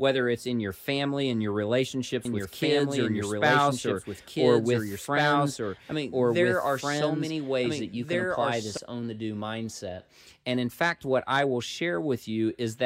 whether it's in your family and your relationships with kids or your spouse or or with friends. I mean, there are so many ways that you can apply this own the do mindset. And in fact, what I will share with you is